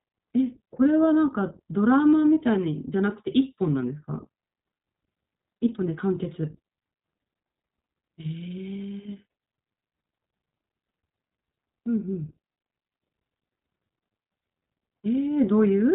え、これはなんかドラマみたいにじゃなくて一本なんですか一本で完結。ええうんうん。ええどうい